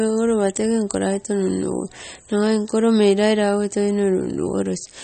oge lopa tee nko raito nunnugui nagai nkolo meirai lagu toi nno runrugoiogi,